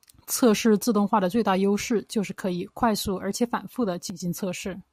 测试自动化的最大优势就是可以快速而且反覆的进行测试。